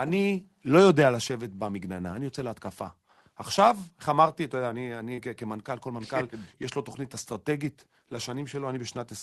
אני לא יודע לשבת במגננה, אני יוצא להתקפה. עכשיו, איך אמרתי, אתה יודע, אני, אני כמנכ"ל, כל מנכ"ל, כן. יש לו תוכנית אסטרטגית לשנים שלו, אני בשנת